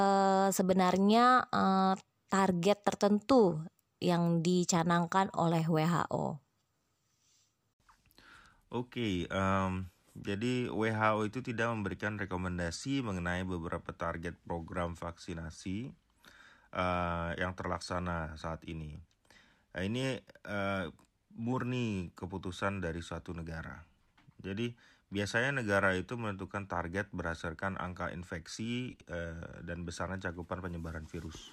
sebenarnya e, target tertentu yang dicanangkan oleh WHO? Oke, um, jadi WHO itu tidak memberikan rekomendasi mengenai beberapa target program vaksinasi uh, yang terlaksana saat ini. Nah, ini uh, murni keputusan dari suatu negara. Jadi biasanya negara itu menentukan target berdasarkan angka infeksi uh, dan besarnya cakupan penyebaran virus.